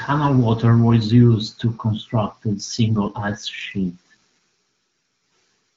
Canal water was used to construct the single ice sheet.